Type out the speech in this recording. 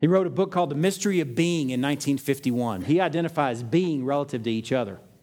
He wrote a book called The Mystery of Being in 1951. He identifies being relative to each other.